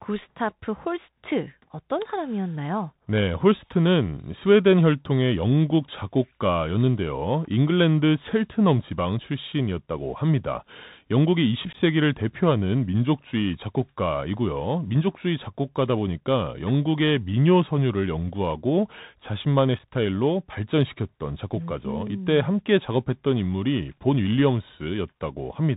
구스타프 홀스트 어떤 사람이었나요? 네, 홀스트는 스웨덴 혈통의 영국 작곡가였는데요. 잉글랜드 셀트넘 지방 출신이었다고 합니다. 영국의 20세기를 대표하는 민족주의 작곡가이고요. 민족주의 작곡가다 보니까 영국의 민요 선율을 연구하고 자신만의 스타일로 발전시켰던 작곡가죠. 음. 이때 함께 작업했던 인물이 본 윌리엄스였다고 합니다.